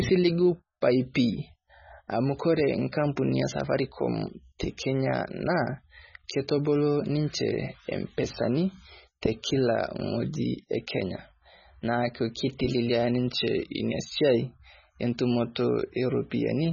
Keisiligu pai pii amu kore enkampuni e Safaricom te Kenya naa ketobolo ninche e m-pesa ni te kila wueji e Kenya. Naa keitelelia niche Ina siai entumoto e ropiyiani